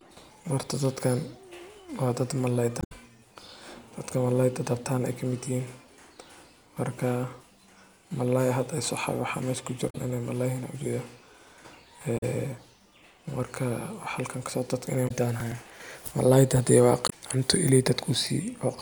Horta, dadkan waa dad malalay, taasoo micnaheedu yahay in ay yihiin dad sabool ah, nugul, isla markaana aan haysan wax ay ku nolol maalmeedkooda damaanad wuxuu tilmaamayaa xaalad nololeed oo hooseysa, meel ay ka jirto baahi, gaajo, iyo la’aan adeegyo aasaasi ah sida